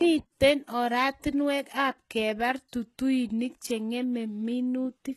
Mito oratinwek ab kebar tutuinik che ngemei minutik